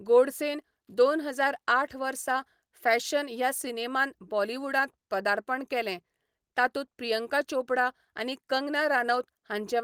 गोडसेन दोन हजार आठ वर्सा फॅशन ह्या सिनेमान बॉलिवूडांत पदार्पण केले, तातूंत प्रियंका चोपडा आनी कंगना रानौत हांचे